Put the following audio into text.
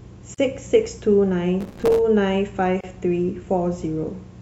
six six two nine two nine five three four zero